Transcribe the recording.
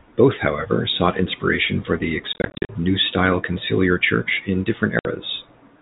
Both however sought inspiration for the expected new style conciliar church in different eras.